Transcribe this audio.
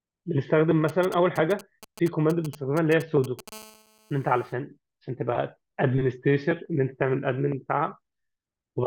بنستخدم مثلا اول حاجه في كوماند بنستخدمها اللي هي سودو ان انت علشان عشان تبقى ادمنستريتور ان انت تعمل ادمن بتاعها